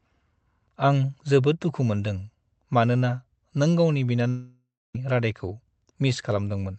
आं जोबोद दुखु मोन्दों, मानोना नों गावनि बिनानावनि रादायखौ मिस खालामदोंमोन।